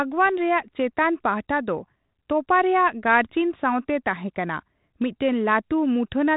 ᱵᱟᱜᱽᱣᱟᱱ ᱨᱮᱭᱟᱜ ᱪᱮᱛᱟᱱ ᱯᱟᱦᱴᱟ ᱫᱚ ᱛᱚᱯᱟ ᱨᱮᱭᱟᱜ ᱜᱟᱨᱪᱤᱱ ᱥᱟᱶᱛᱮ ᱛᱟᱦᱮᱸᱠᱟᱱᱟ, ᱢᱤᱫᱴᱮᱱ ᱞᱟᱹᱴᱩ ᱢᱩᱴᱷᱟᱹᱱ